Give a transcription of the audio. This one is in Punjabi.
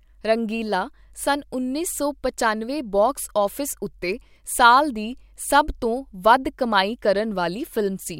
ਰੰਗੀਲਾ, ਸੰਨ ਉੱਨੀ ਸੌ ਪਚੱਨਵੇਂ ਬਾਕਸ ਆਫ਼ਿਸ ਉੱਤੇ ਸਾਲ ਦੀ ਸਭ ਤੋਂ ਵੱਧ ਕਮਾਈ ਕਰਨ ਵਾਲੀ ਫ਼ਿਲਮ ਸੀ